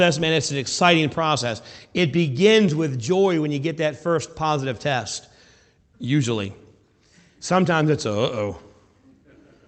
man, it's an exciting process. It begins with joy when you get that first positive test, usually. Sometimes it's a uh oh.